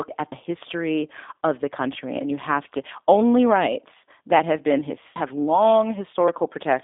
at history of the country and you have to only rights that have been his, have long historical